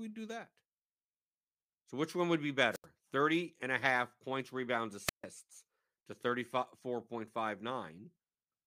we do that? So which one would be better? 30 and a half points, rebounds, assists to 34.59